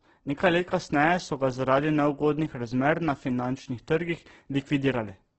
Nekaj let kasneje so ga zaradi neugodnih razmer na finančnih trgih likvidirali.